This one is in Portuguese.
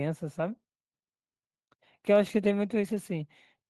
criança, sabe? Que eu acho que tem muito isso assim.